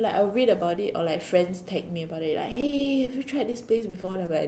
like I would read about it or like friends tag me about it like hey have you tried this place before and I'll be like